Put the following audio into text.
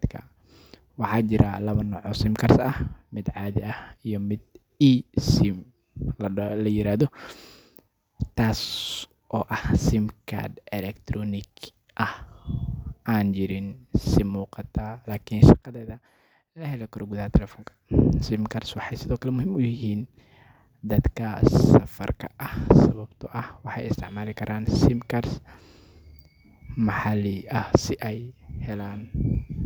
Waxaa jira laba nooc oo sim cards ah: mid caadi ah iyo mid eSIM la yiraahdo, taas oo ah sim card elektaroonik ah oo aan jirin si muuqata laakiin shaqadeeda laga heli karo gudaha taleefanka. Sim cards waxay sidoo kale muhiim u yihiin dadka safarka ah, sababtoo ah waxay isticmaali karaan sim card maxalli ah si ay u helaan.